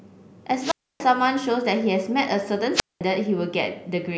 as someone shows that he has met a certain standard he will get the